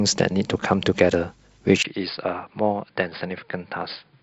that need to come together which is a more than significant task